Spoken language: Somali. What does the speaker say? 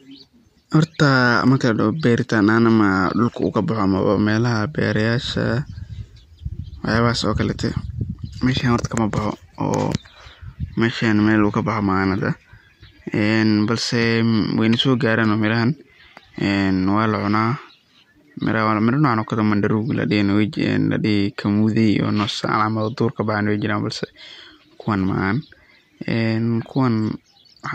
Horta bertan meelaha beerayasha camal markaan tago meesheyna kama baxo, meesheyna meel uu kaboxo maaha hada, balse waay nasoo gaarana mirahan waana lacunaa, mira noocan oo ladihi kamude oo sidan camal oo duurka kabaxaan weey jiraan balse kuwan maahan, kuwaan waxaan